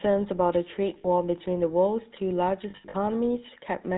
concerns about a trade war between the world's two largest economies kept many